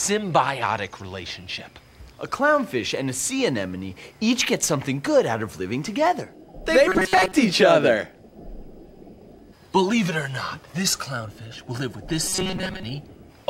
symbiotic relationship. A clownfish and a sea anemone each get something good out of living together. They, they protect, protect, each other. Believe it or not, this clownfish will live with this sea anemone